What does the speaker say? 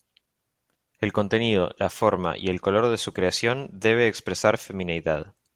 El contenido, la forma y el color de su creación debe expresar femineidad.